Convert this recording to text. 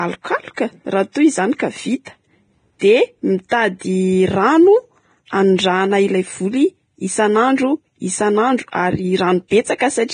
alokaloka. Raha toa izany ka vita, de mitady rano anodrahana ilay voly isan'andro isan'andro. Ary rano betsaka,